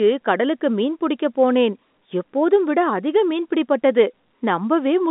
கடலுக்கு மீன் புடிக்க போனேன் , எப்போதும் விட அதிக மீன் பிடி பட்டது, நம்பவே